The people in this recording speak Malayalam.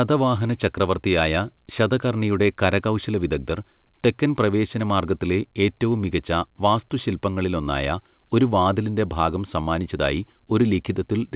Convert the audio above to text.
ശതവാഹന ചക്രവർത്തിയായ ശതകർണിയുടെ കരകൗശല വിദഗ്ധർ തെക്കൻ പ്രവേശന മാർഗത്തിലെ ഏറ്റവും മികച്ച വാസ്തുശില്പങ്ങളിലൊന്നായ ഒരു വാതിലിന്റെ ഭാഗം സമ്മാനിച്ചതായി ഒരു ലിഖിതത്തിൽ